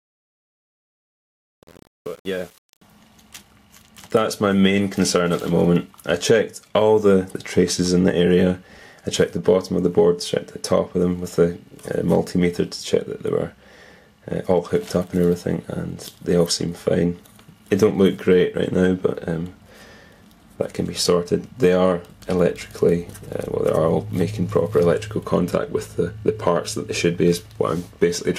make any difference. Um, but yeah, that's my main concern at the moment. I checked all the, the traces in the area. I checked the bottom of the board. checked the top of them with the uh, multimeter to check that they were uh, all hooked up and everything, and they all seem fine. They don't look great right now, but um, that can be sorted. They are electrically, uh, well, they are all making proper electrical contact with the, the parts that they should be, is what I'm basically